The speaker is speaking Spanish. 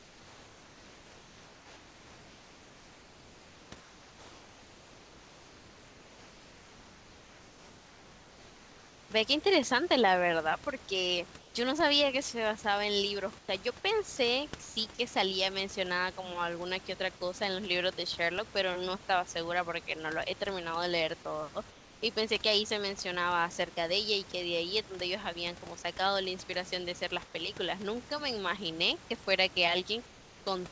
Ve qué interesante la verdad, porque yo no sabía que se basaba en libros. O sea, yo pensé sí que salía mencionada como alguna que otra cosa en los libros de Sherlock, pero no estaba segura porque no lo he terminado de leer todo. Y pensé que ahí se mencionaba acerca de ella y que de ahí es donde ellos habían como sacado la inspiración de hacer las películas. Nunca me imaginé que fuera que alguien